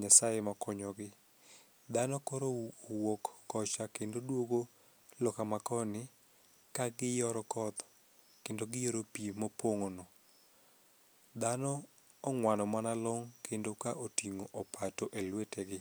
Nyasaye emokonyogi. Dhano koro owuok kocha kendo duogo loka makoni ka giyoro koth kendo giyoro pi mopong'ono. Dhano ong'wano mana long' kendo ka oting'o opato e lwetegi.